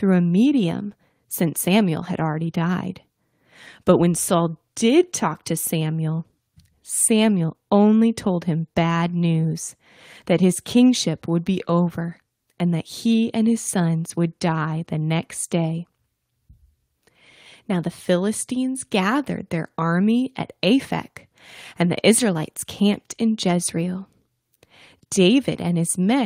through a medium since Samuel had already died. But when Saul did talk to Samuel, Samuel only told him bad news that his kingship would be over and that he and his sons would die the next day. Now the Philistines gathered their army at Aphek, and the Israelites camped in Jezreel. David and his men